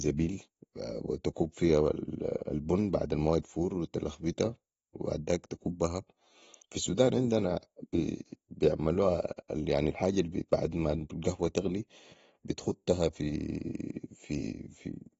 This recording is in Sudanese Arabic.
جنزبيل وتكب فيها البن بعد المويه تفور وتلخبطا وبعداك تكبها في السودان عندنا بعملوها يعني الحاجة بعد ما القهوة تغلي بتختها في